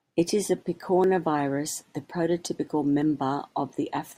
It is a picornavirus, the prototypical member of the